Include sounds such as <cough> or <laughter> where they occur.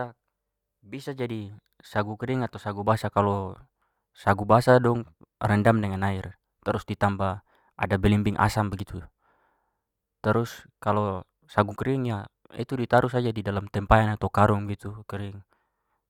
bisa jadi sagu kering atau sagu basah. Kalau sagu basah dong rendam dengan air, terus ditambah ada belimbing asam begitu. Terus kalau sagu kering <hesitation> itu ditaruh saja di dalam tempayan atau karung begitu kering.